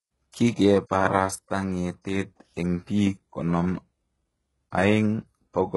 kikeparastaa ngetet eng piik konom eng pokol